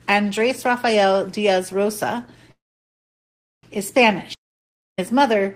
Andres Rafael Diaz Rosa, is Spanish his mother,